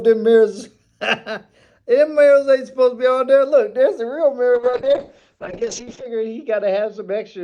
if them mirrors, them mirrors ain't supposed to be on there. Look, there's a real mirror right there. I guess he figured he got to have some extra.